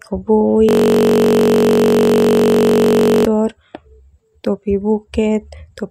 koboi, visor, topi buket, topi